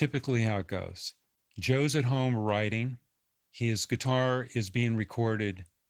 typically how it goes. Joe's at home writing. His guitar is being recorded